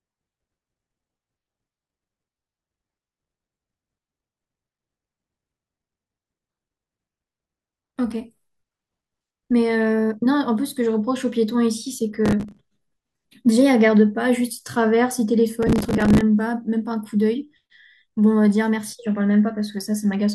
Ok. Mais euh, non, en plus, ce que je reproche aux piétons ici, c'est que Déjà, il regarde pas, juste il traverse, il téléphone, il te regarde même pas, même pas un coup d'œil. Bon, euh, dire merci, j'en parle même pas parce que ça, ça m'agace